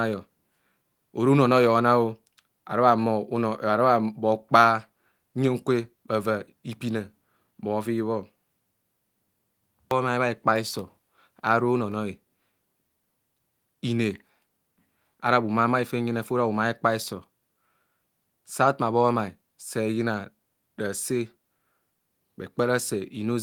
omai ọ. Ora unonoi omai, ara o bhokpa huyan kwere bhava ipine bhovi bho. So omai bha ekpa iso ara unonoi, ineb ara bhumamai fenjene fe ora bhumai ekpaiso, so akuma bho omai so oyina rase bhekpa rase inozin,